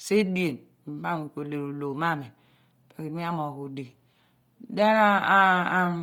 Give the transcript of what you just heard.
sa edien di ibemanmuuny ko leh re lom ami ipe ku idi mi amogh odighi